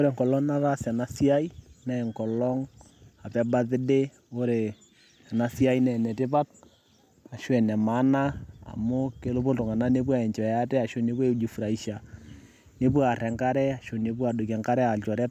Ore enkolong nataasa ena siai naa enkolong' apa e birthday ore ena siai naa enetipat ashu aa ene maana amu kepuo iltung'anak ai enjoy ate ashu nepuo aijifuraisha nepuo aarr enkare nepuo aadoiki enkare enaa ilchoreta